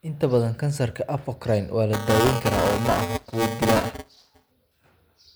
Inta badan kansarka apocrine waa la daweyn karaa oo maaha kuwo dilaa ah.